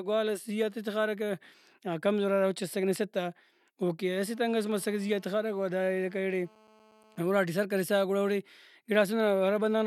گوالس زیہا تہ تخارکہ ءَ کمزورا ہرا اُچ اسکہ نسِتا اوکہ اسہ تنگس مسکہ زیہا تخارہ گڑا دا ایرہ کہ ایڑے اُراٹی سر کرسا گڑا اوڑے گڑاس نا ہرا بندغ